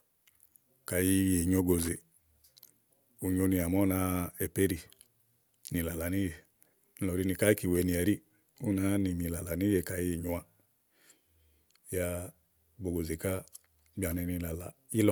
kayi ìyè nyòo ògòzè, ù nyonìà màaké ú nàáa èpéɖì nì làlà níìyè níìlɔ ɖí ni káyi kiwèe ni ɛɖí ú nàáa mì nì làlà níìyè kayi ìyè nyòoà yá bògòzè ká bìà ù ne nì làlà ílɔ